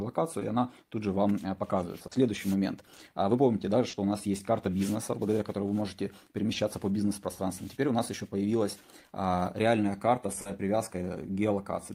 локацию, и она тут же вам э, показывается. Следующий момент. А, вы помните, даже, что у нас есть карта бизнеса, благодаря которой вы можете перемещаться по бизнес-пространствам. Теперь у нас еще появилась а, реальная карта с привязкой э, геолокации.